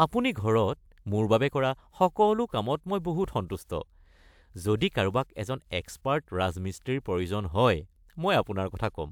আপুনি ঘৰত মোৰ বাবে কৰা সকলো কামত মই বহুত সন্তুষ্ট। যদি কাৰোবাক এজন এক্সপাৰ্ট ৰাজমিস্ত্ৰীৰ প্ৰয়োজন হয় মই আপোনাৰ কথা ক'ম।